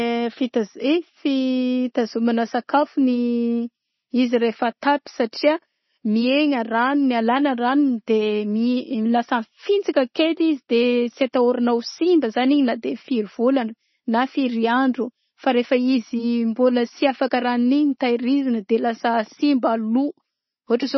fitazi- i- fitazomana sakafo ny izy rehefa atapy satria mihegna ranony alagna ranony de mi- i- lasa mifintsaka kely izy de tsy atahôrana ho simba zagny igny na de firy vaolagna na firy andro fa rehefa izy mbôla sy afaka ragnony igny tahirizina de lasa simba lo ôhatra